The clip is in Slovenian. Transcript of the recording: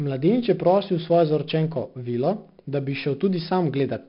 Mladenič je prosil svojo zaročenko, vilo, da bi šel tudi sam gledat